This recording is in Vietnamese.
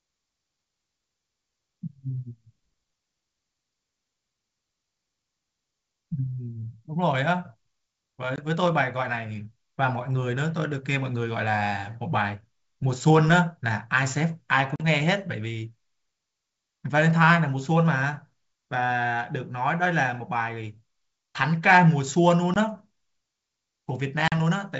Ừm, ừm, đúng rồi á với với tôi bài gọi này và mọi người nữa tôi được nghe mọi người gọi là một bài mùa xuân á là ai sẽ ai cũng nghe hết bởi vì Valentine là mùa xuân mà và được nói đây là một bài thánh ca mùa xuân luôn á của Việt Nam luôn á tại